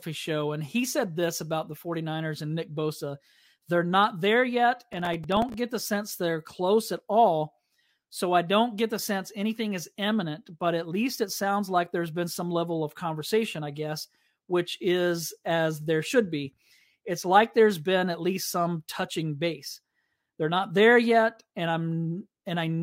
show, and he said this about the 49ers and Nick Bosa. They're not there yet, and I don't get the sense they're close at all. So I don't get the sense anything is imminent, but at least it sounds like there's been some level of conversation, I guess, which is as there should be. It's like there's been at least some touching base. They're not there yet, and I'm and I